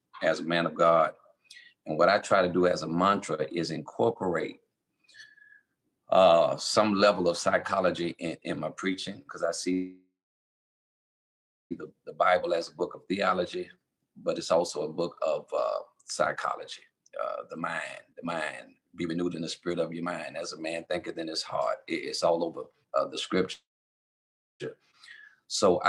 as a man of God. And what I try to do as a mantra is incorporate uh, some level of psychology in, in my preaching because I see the, the Bible as a book of theology, but it's also a book of uh, psychology, uh, the mind, the mind, be renewed in the spirit of your mind. As a man thinketh in his heart, it's all over uh, the scripture. So